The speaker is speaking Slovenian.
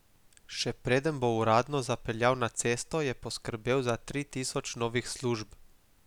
Še preden bo uradno zapeljal na cesto, je poskrbel za tri tisoč novih služb.